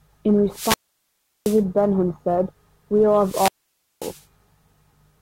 In Benham said: We love